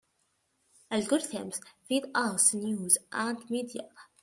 Algorithms feed us news and media